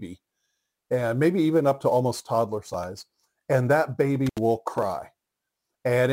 and maybe even up to almost toddler size, and that baby will cry. And